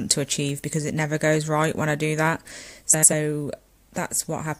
to achieve because it never goes right when I do that. So that's what